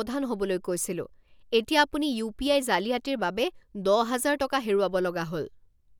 সাৱধান হ'বলৈ কৈছিলো। এতিয়া আপুনি ইউপিআই জালিয়াতিৰ বাবে দহ হাজাৰ টকা হেৰুৱাব লগা হ'ল।